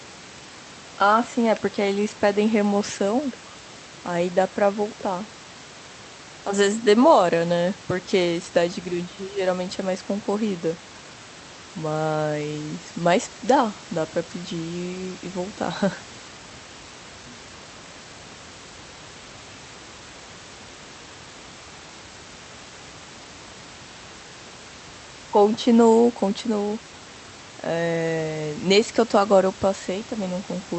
Ah, sim, é porque aí eles pedem remoção, aí dá pra voltar. Às vezes demora, né? Porque cidade grande geralmente é mais concorrida. Mas, mas dá, dá pra pedir e voltar. Continuo, continuo. É, Nesse que eu tô agora, eu passei também num concurso,